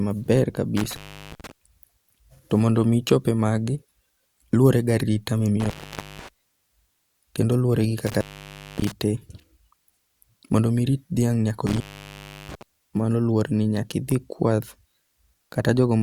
maber kabisa. To mondi mi ichope magi, luwore gi arita ma imiyo kendo luwore kaka irite. Mondo mi irit dhiang' nyaka Mano luwore ni nyaka idhi kwath. Kata jogo